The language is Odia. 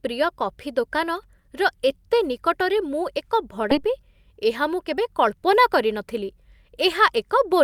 ପ୍ରିୟ କଫି ଦୋକାନ, ର ଏତେ ନିକଟରେ ମୁଁ ଏକ ଭଡ଼ା ପାଇବି, ଏହା ମୁଁ କେବେ କଳ୍ପନା କରିନଥିଲି। ଏହା ଏକ